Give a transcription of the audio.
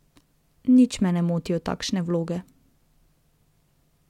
Nič me ne motijo takšne vloge.